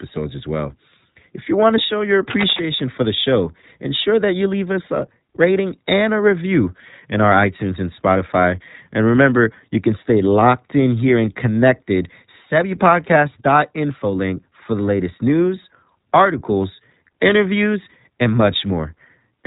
episodes as well. If you want to show your appreciation for the show, ensure that you leave us a rating and a review in our iTunes and Spotify. And remember, you can stay locked in here and connected. SebiPodcast.info link for the latest news, articles, interviews, and much more.